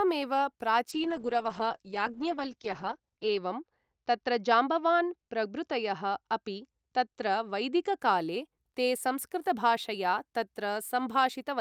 एवमेव प्राचीनगुरवः याज्ञवल्क्यः एवं तत्र जाम्बवान् प्रभृतयः अपि तत्र वैदिककाले ते संस्कृतभाषया तत्र सम्भाषितवन्तः।